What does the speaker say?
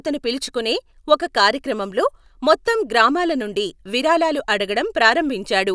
అతను పిలుచుకునే ఒక కార్యక్రమంలో మొత్తం గ్రామాల నుండి విరాళాలు అడగడం ప్రారంభించాడు.